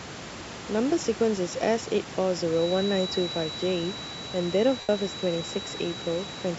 Number sequence IS S eight four Zero one nine two five J and Date of birth IS twenty six April twenty